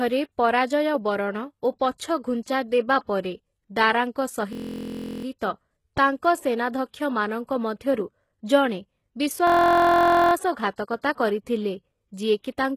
ପରାଜୟ ବରଣ ଓ ପଛଘୁଞ୍ଚା ଦେବା ପରେ, ଦାରାଙ୍କ ସହିତ ତାଙ୍କ ସେନାଧ୍ୟକ୍ଷମାନଙ୍କ ମଧ୍ୟରୁ ଜଣେ ବିଶ୍ୱାସଘାତକତା କରିଥିଲେ, ଯିଏକି ତାଙ୍କୁ